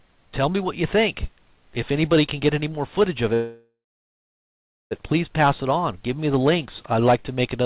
Tell me what you think. If anybody can get any more footage of it, please pass it on. Give me the links. I'd like to make another